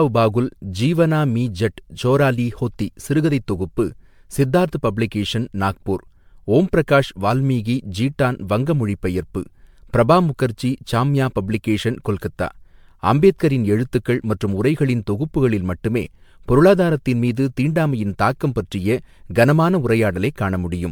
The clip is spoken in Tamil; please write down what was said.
பாகுல் ஜீவனா மி ஜட் சோராலி ஹோத்தி சிறுகதைத் தொகுப்பு சித்தார்த் பப்ளிகேஷன் நாக்பூர் ஓம் பிரகாஷ் வால்மீகி ஜீட்டான் வங்க மொழி பெயர்ப்பு பிரபா முகர்ஜி சாம்யா பப்ளிகேஷன் கொல்கத்தா அம்பேத்கரின் எழுத்துக்கள் மற்றும் உரைகளின் தொகுப்புகளில் மட்டுமே பொருளாதாரத்தின் மீது தீண்டாமையின் தாக்கம் பற்றிய கனமான உரையாடலைக் காணமுடியும்.